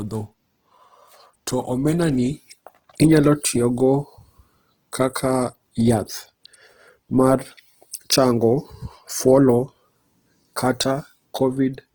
To omena ni inyalo tiyo go kaka yath mar chango fuolo kata Covid